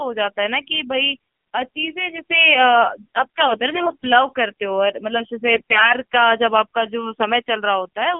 हो जाता है ना कि भाई अ, चीजें जैसे अ, अब क्या होता है ना जब आप लव करते हो और मतलब जैसे प्यार का जब आपका जो समय चल रहा होता है